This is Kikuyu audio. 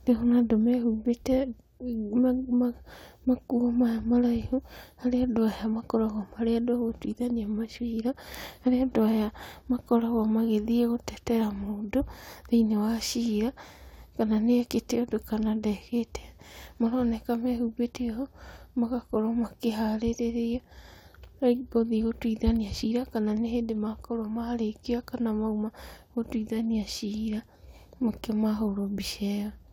ndĩrona andũ mehumbĩte makuo maya maraihu, harĩa andũ aya makoragwo marĩ andũ a gũtuithania macira, harĩa andũ aya makoragwo magĩthiĩ gũtetera mũndũ thĩinĩ wa cira kana nĩekĩte ũndũ kana ndekĩte. Maroneka me humbĩte ũũ magakorwo makĩharĩrĩria gũthiĩ gũtuithania cira, kana nĩ hĩndĩ makorwo marĩkia kana mauma gũtuithania nĩkĩo mahũrwo mbica ĩyo.